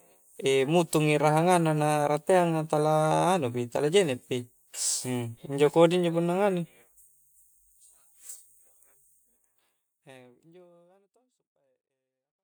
mutungi rahanganna. na rateang a tala anu pi tala jenek pi injo kodi injo punna nganui injo anuto sumpae apa